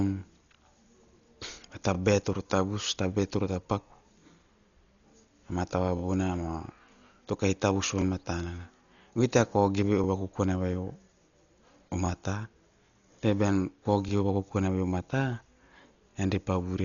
a tabae toro tavus, a tabae toro tepaku ama taba bona ama to kahi tavus vamata nana goen tea kao geve o vakokona vai o mata tabae bea kao geve o vakokona vai o mata ean re pa vuriha